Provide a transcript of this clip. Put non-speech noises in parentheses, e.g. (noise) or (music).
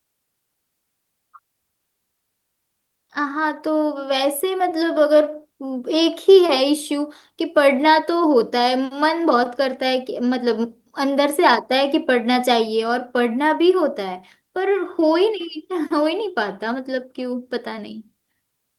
हाँ तो वैसे मतलब अगर एक ही है इश्यू कि पढ़ना तो होता है मन बहुत करता है कि मतलब अंदर से आता है कि पढ़ना चाहिए और पढ़ना भी होता है पर हो ही नहीं (laughs) हो ही नहीं पाता मतलब क्यों पता नहीं